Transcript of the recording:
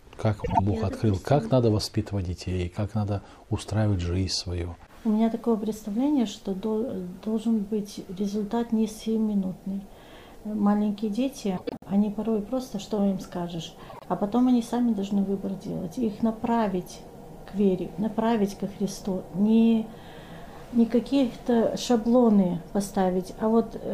как вам Бог Я открыл, как надо воспитывать детей, как надо устраивать жизнь свою? У меня такое представление, что должен быть результат не 7-минутный маленькие дети, они порой просто, что им скажешь, а потом они сами должны выбор делать, их направить к вере, направить ко Христу, не, не какие-то шаблоны поставить, а вот